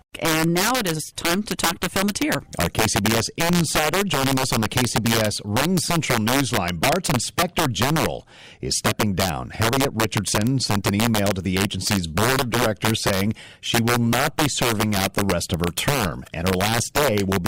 And now it is time to talk to Phil Matier. Our KCBS insider joining us on the KCBS Ring Central Newsline. BART's Inspector General is stepping down. Harriet Richardson sent an email to the agency's board of directors saying she will not be serving out the rest of her term, and her last day will be